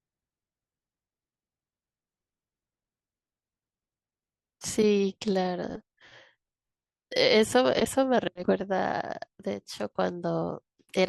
Sí, claro. e-, Eso, eso me recuerda, de hecho, cuando eran